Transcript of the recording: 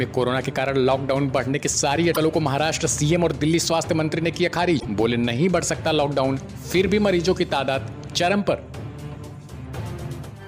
में कोरोना के कारण लॉकडाउन बढ़ने की सारी अटकलों को महाराष्ट्र सीएम और दिल्ली स्वास्थ्य मंत्री ने किया खारिज बोले नहीं बढ़ सकता लॉकडाउन फिर भी मरीजों की तादाद चरम पर